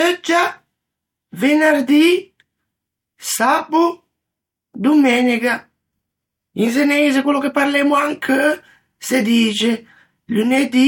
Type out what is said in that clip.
zeuggia, venardì, sabbo, domenega; in zeneise quello parlemmo ancheu se dixe, lunedì,